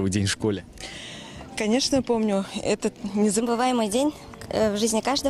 день в школе? Конечно, помню. Это незабываемый день э, в жизни каждого,